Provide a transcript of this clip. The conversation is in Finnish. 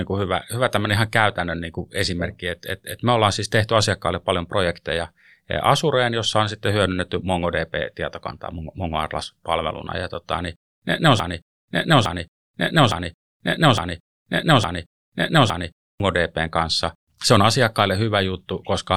niin kuin hyvä, hyvä tämmöinen ihan käytännön niin kuin esimerkki, että et, et me ollaan siis tehty asiakkaille paljon projekteja e, Asureen, jossa on sitten hyödynnetty MongoDB-tietokantaa Mongo Atlas-palveluna. Ja tota, niin ne, ne on MongoDBn kanssa. Se on asiakkaille hyvä juttu, koska